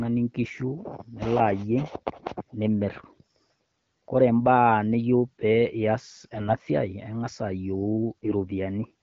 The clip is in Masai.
oltung'ani nkishu neloo eyieng nimir. Ore ibaa niyou peyie ilo aas ena siai, ing'as ayeu iropiani,